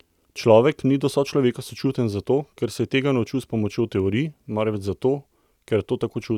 Človek ni do sočloveka sočuten zato, ker se je tega naučil s pomočjo teorij, marveč zato, ker to tako